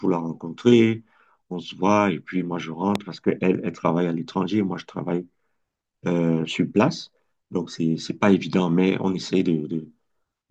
pour la rencontrer. On se voit et puis moi je rentre parce qu'elle, elle elle travaille à l'étranger, moi je travaille euh, sur place. Donc c'est c'est pas évident, mais on essaye de, de,